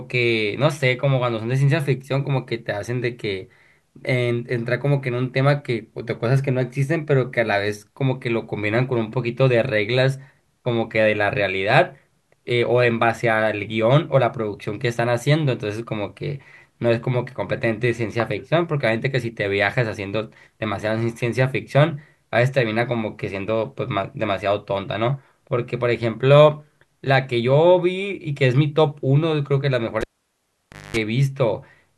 que, no sé, como cuando son de ciencia ficción, como que te hacen de que en- entrar como que en un tema que, o de cosas que no existen, pero que a la vez como que lo combinan con un poquito de reglas como que de la realidad, eh, o en base al guión o la producción que están haciendo, entonces como que... No es como que completamente ciencia ficción, porque obviamente que si te viajas haciendo demasiada ci- ciencia ficción, a veces termina como que siendo pues ma- demasiado tonta, ¿no? Porque, por ejemplo, la que yo vi y que es mi top uno, creo que las mejores he visto,